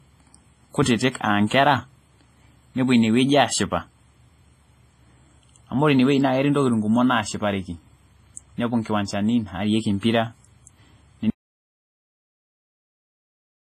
kutitik aa nkera, nepuo ine wueji aashipa. amu ore ine wueji ketii ntokitin kutitik, naashipareki, nepuo nkiwanchani, naarieki empira. ninepu